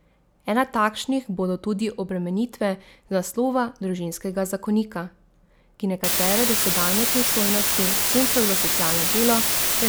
Ena takšnih bodo tudi obremenitve z naslova družinskega zakonika, ki nekatere dosedanje pristojnosti centrov za socialno delo